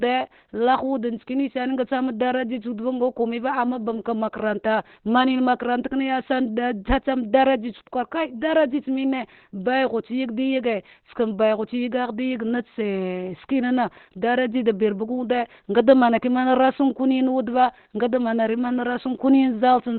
laha wude tsa nisane, nga tsane damja tsawudeva nga komava amma bankan makarata, manene makaranta ja ban tsatsam jamja dwude kari daraj a tsamane baighi tsa yaɗiyeyi tsakan banghu tsa yagahdiyigi natse skinena daraja da ban bagan wude ngada makamare rashikuyalla, nga da mazaramane rashin kinyan zalthanlla